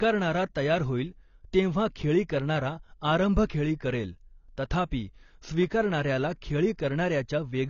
स्वीकारणारा तयार होईल, तेव्हा खेळी करणारा आरंभखेळी करेल, तथापि स्वीकारणार्याला खेळी करणार्याच्या